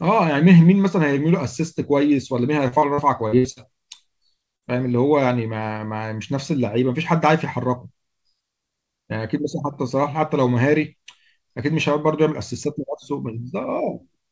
اه يعني مين مين مثلا هيرمي له اسيست كويس ولا مين هيرفع له رفعه كويسه فاهم اللي هو يعني ما, ما مش نفس اللعيبه مفيش حد عارف يحركه يعني اكيد مثلا حتى صلاح حتى لو مهاري اكيد مش هيعرف برضه يعمل اسيستات لنفسه بس ده اه